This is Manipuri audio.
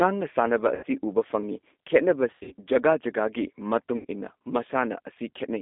ꯑꯉꯥꯡꯅ ꯁꯥꯅꯕ ꯑꯁꯤ ꯎꯕ ꯐꯪꯉꯤ ꯈꯦꯠꯅꯕꯁꯤ ꯖꯒꯥ ꯖꯒꯥꯒꯤ ꯃꯇꯨꯡ ꯏꯟꯅ ꯃꯁꯥꯅ ꯑꯁꯤ ꯈꯦꯠꯅꯩ꯫